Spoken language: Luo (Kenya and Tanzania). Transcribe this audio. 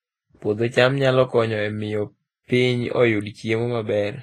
Puodho cham nyalo konyo e miyo piny oyud chiemo maber